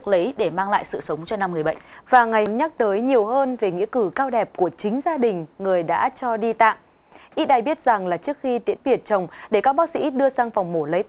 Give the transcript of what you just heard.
lấy để mang lại sự sống cho 5 người bệnh. Và ngày muốn nhắc tới nhiều hơn về nghĩa cử cao đẹp của chính gia đình người đã cho đi tạng. Ít ai biết rằng là trước khi tiễn biệt chồng để các bác sĩ đưa sang phòng mổ lấy